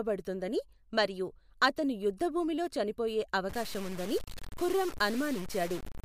ఇవ్వబడుతుందని మరియు అతను యుద్ధభూమిలో చనిపోయే అవకాశం ఉందని ఖుర్రం అనుమానించాడు.